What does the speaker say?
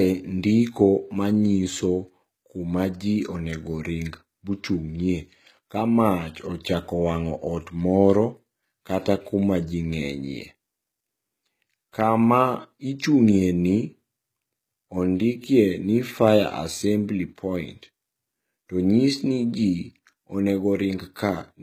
ndiko manyiso kuma jii onego ring bochung'ie kamach ochako wang'o ot moro, kata kuma jii ng'enyie. Kama ichung'ieni ondikieni 'fire assembly point' to onyis ni jii onego ring ka